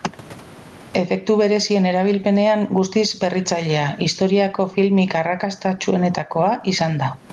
Efektu berezien erabilpenean guztiz berritzailea, historiako filmik arrakastatsuenetakoa izan da.